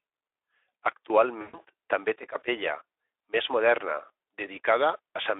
Actualment també té capella, més moderna, dedicada a sant